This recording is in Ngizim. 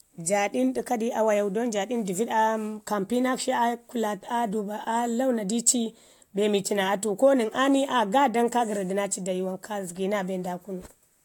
Jaaɗin ɗəkadi awayau don jaaɗin dəviɗ ka mpi naa akshi aa kula aa duba aa launa dii ci be mii ci naa atu ko nən aa ni aa gaadan ku gərradu naaci da yuwan kaa zəgi naa be nda kunu